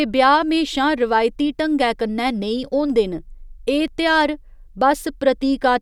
ब्याह् म्हेशां रिवायती ढंगै कन्नै नेईं होंदे न, एह्‌‌ तेहार बस्स प्रतीकात्मक